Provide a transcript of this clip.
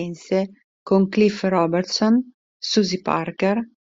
statunitense con Cliff Robertson, Suzy Parker